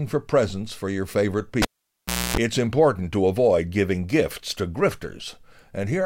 for presents for your favorite it's important to avoid giving gifts to grifters. And here